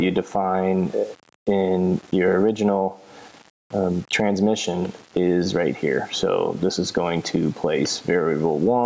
you define in your original um, transmission is right here. So this is going to place variable 1